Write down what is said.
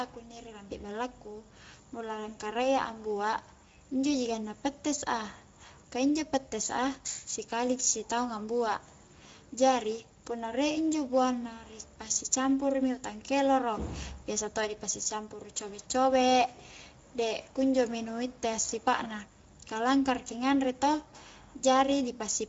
kunni ri rampi ballaku nu la-langakarayya ambua injo ganna pettes a ka injo pettes a sikali ji sitaung ambua jari punna rie injo buanna ri pasi campuru mi utang keloro biasa todo dipasi campuru cobe-cobek deh kunjo mi nu itte assipa na ka langkara ki anganrei to jari di passipa